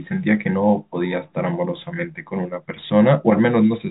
sentía que no podía estar amorosamente con una persona, o al menos no se